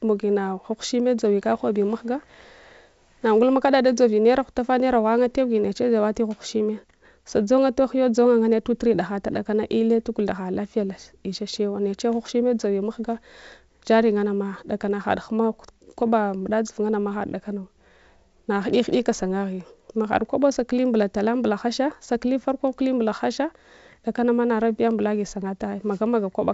kamogi na ghwsghushime dzowi kaghobi mahga na’ngulma kada dadzovi naira hutafa naira ghwanga tiewin neche dzawati gwaghushime sadzongye toghiyo dzonga nganne tuturi dahata kudakana ile tugutha ha lafiya ishashewa neche ghwaghu shime dzowi mahga jari nganama ku dakana had humawo koba mbuda dzuv ngannama had dakanau naghuyek ghudyek sunga guiya mahaha kwaba kuli mbul tala mbula hasha sakuli farko mbula hasha dakangma nara biyambula agi sungata magamaga kwaba